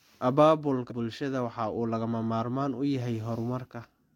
Abaabulka bulshadu waxa uu lagama maarmaan u yahay horumarka.